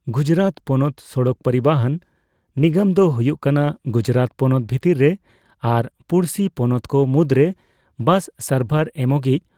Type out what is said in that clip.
ᱜᱩᱡᱨᱟᱛ ᱯᱚᱱᱚᱛ ᱥᱚᱲᱚᱠ ᱯᱚᱨᱤᱵᱚᱦᱚᱱ ᱱᱤᱜᱚᱢ ᱫᱚ ᱦᱩᱭᱩᱜ ᱠᱟᱱᱟ ᱜᱩᱡᱨᱟᱛ ᱯᱚᱱᱚᱛ ᱵᱷᱤᱛᱤᱨ ᱨᱮ ᱟᱨ ᱯᱚᱲᱥᱤ ᱯᱚᱱᱚᱛᱠᱚ ᱢᱩᱫᱨᱮ ᱵᱟᱥ ᱥᱟᱨᱵᱷᱟᱨ ᱮᱢᱚᱜᱤᱡ